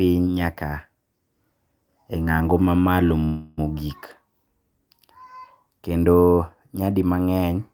mapiny nyaka e ng'ago mamalo maogik. Kendo nyadi mang'eny